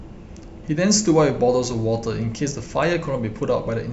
he then stood by with bottles of water in case the fire could not be put out by the